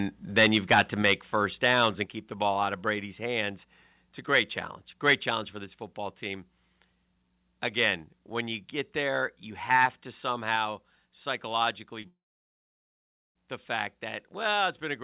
then you've got to make first downs and keep the ball out of Brady's hands. It's a great challenge. Great challenge for this football team. Again, when you get there, you have to somehow psychologically the fact that, well, it's been a